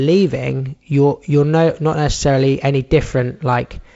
leaving, you're you're no not necessarily any different like